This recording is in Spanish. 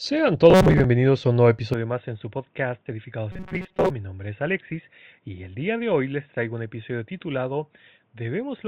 Sean todos muy bienvenidos a un nuevo episodio más en su podcast Edificados en Cristo. Mi nombre es Alexis y el día de hoy les traigo un episodio titulado ¿Debemos